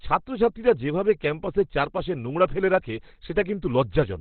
ছাত্রছাত্রীরা যেভাবে ক্যাম্পাসের চারপাশে নোংরা ফেলে রাখে সেটা কিন্তু লজ্জাজনক!